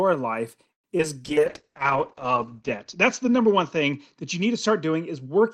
your life is get out of debt. That's the number one thing that you need to start doing is work